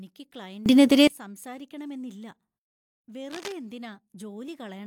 എനിക്ക് ക്ലയന്‍റിനെതിരെ സംസാരിക്കണമെന്നില്ല, വെറുതെ എന്തിനാ ജോലി കളയണേ.